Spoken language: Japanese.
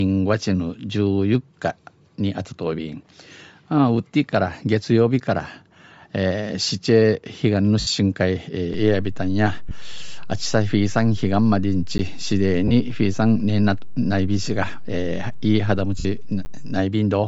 人月の十四日にあたとびん。あ、うってから月曜日から。えシチェ悲願の深海、えー、エアビタンやあちさフィーさん悲願ィンチシデでにフィーさんねな内ビシが、えー、いい肌持ちないびんど